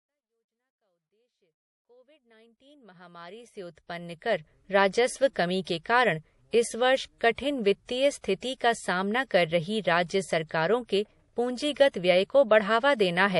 योजना का उद्देश्य कोविड नाइनटीन महामारी से उत्पन्न कर राजस्व कमी के कारण, इस वर्ष कठिन वित्तीय स्थिति का सामना कर रही राज्य सरकारों के पूंजीगत व्यय को बढ़ावा देना